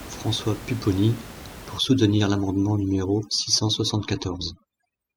François Pupponi, pour soutenir l’amendement numéro six cent soixante-quatorze.